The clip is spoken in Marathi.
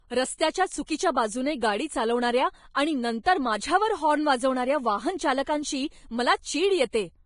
रस्त्याच्या चुकीच्या बाजूने गाडी चालवणाऱ्या आणि नंतर माझ्यावर हॉर्न वाजवणाऱ्या वाहनचालकांची मला चीड येते.